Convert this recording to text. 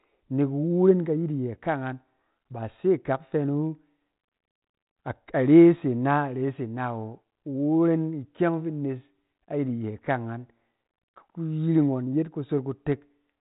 nek iwu ren kayit iyɛ kangaan ba se a kak fɛ ni wu are se na are se na awo. Iwu ren ikyɛn fi ines ayit iyɛ akangaan. Ki ku yiring ngɔn yet kusot kutek